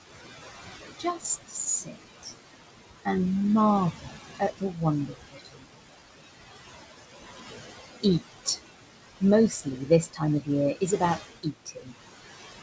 Just sit and marvel at the wonder of it all eat. Mostly this time of year is about eating.